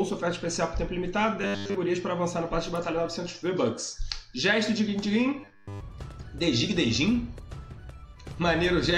oferta especial por tempo limitado, 10 categorias para avançar no passe de batalha 900 V-Bucks. Gesto de Gintigin, Dejig Dejin, maneiro